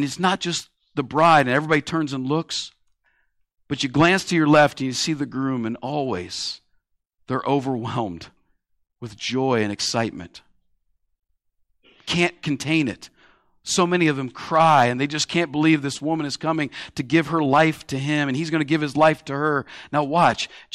it's not just the bride, and everybody turns and looks. But you glance to your left and you see the groom, and always they're overwhelmed with joy and excitement. Can't contain it. So many of them cry and they just can't believe this woman is coming to give her life to him and he's going to give his life to her. Now, watch.